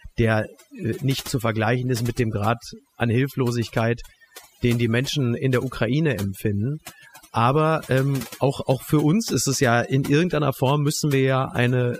der äh, nicht zu vergleichen ist mit dem Grad an Hilflosigkeit, den die Menschen in der Ukraine empfinden. Aber ähm, auch, auch für uns ist es ja in irgendeiner Form müssen wir ja eine,